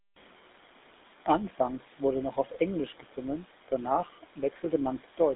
Anfangs wurde noch auf Englisch gesungen, danach wechselte man zu Deutsch.